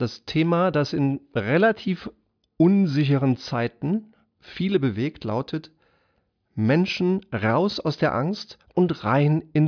das Thema, das in relativ unsicheren Zeiten viele bewegt, lautet Menschen raus aus der Angst und rein ins